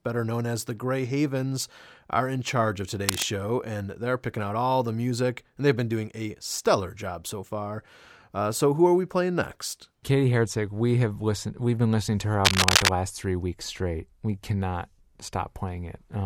better known as the Grey Havens, are in charge of today's show and they're picking out all the music and they've been doing a stellar job so far. Uh, so who are we playing next? Katie Herzig. We have listened. We've been listening to her album like the last three weeks straight. We cannot stop playing it.